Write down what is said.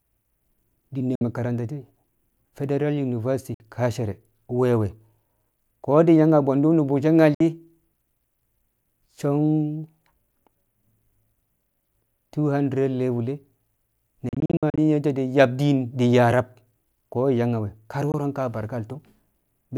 din Makaranta she̱ Federal University Kashere ko̱ we̱ a wẹ, ko̱ di̱ yang bwe̱ndi nṵbṵ nyal so̱ Two Hundred Level na nyii Maa nyi̱ nyal shi di̱ yab din di̱ yaa rab ko̱ di̱ a yaa we̱, wo̱ro̱ kar ka barkal tṵm.